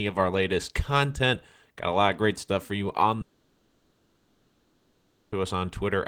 of our latest content. Got a lot of great stuff for you on to us on Twitter